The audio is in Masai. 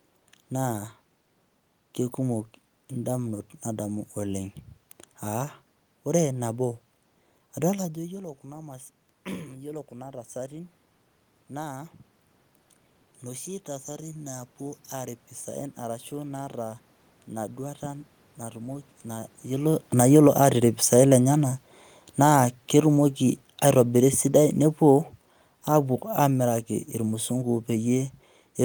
naa kekumok indamunot nadamu oleng aa ore nabo, adolita ajo iyiolo kuna tasati naa inoshi tasati naapwo aarip isaen arashu naata inaduata natumoki, nayiolo atirip isaen lenyenak naa ketumoki aitobira esidai nepwo aapwo amiraki irmusungu peyie